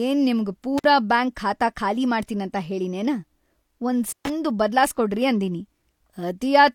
ಏನ್‌ ನಿಮ್ಗ್‌ ಪೂರಾ ಬ್ಯಾಂಕ್‌ ಖಾತಾ ಖಾಲಿ ಮಾಡ್ತೀನಂತ ಹೇಳಿನೇನ, ಒಂದ್‌ ಸಣ್ದು ಬದ್ಲಾಸ್ಕೊಡ್ರಿ ಅಂದಿನಿ! ಅತೀ ಆತ್